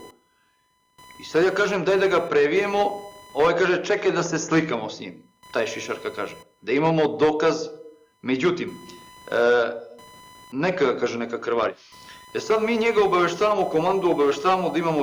I sad ja kažem, daj da ga previjemo, ovaj kaže, čekaj da se slikamo s njim, taj šišarka kaže, da imamo dokaz. Međutim, e, neka, kaže, neka krvari. E sad mi njega obaveštavamo, komandu obaveštavamo da imamo